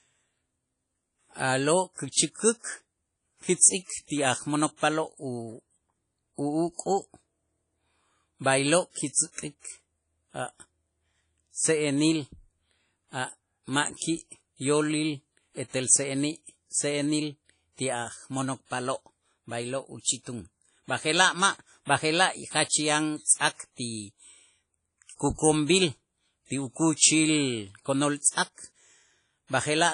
a'lo' kuchäkäk kitz'ik ti ajmo'nokpaaloo' u- uk'u' b'aylo' kitzäkik a' se'enil a' ma' ki' yoolil etel se'eni' se'enil ti ajmo'nokpaaloo', b'aylo' uchitun, b'aje'laj ma' ba'je'laj jach yan tz'ak ti kokonb'il ti ukuuchil konol tz'ak b'aje'laj